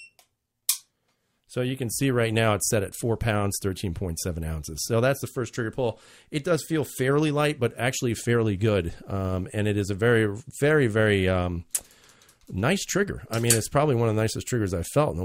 So you can see right now it's set at four pounds, 13.7 ounces. So that's the first trigger pull. It does feel fairly light, but actually fairly good. Um, and it is a very, very, very um, nice trigger. I mean, it's probably one of the nicest triggers I've felt in a